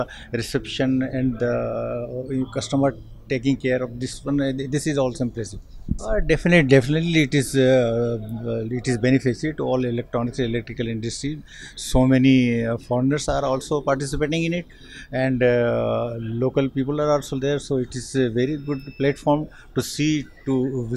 reception and the uh, customer taking care of this one. This is also impressive. Uh, definitely, definitely, it is uh, it is beneficial to all electronics, electrical industry. So many uh, foreigners are also participating in it, and local people are also there. So it is a very good platform to see to